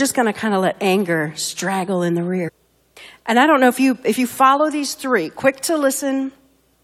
just going to kind of let anger straggle in the rear, And I don't know if you if you follow these three, quick to listen,